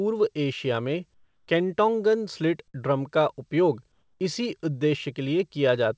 पूर्व एशिया में, केंटोंगन स्लिट ड्रम का उपयोग इसी उद्देश्य के लिए किया जाता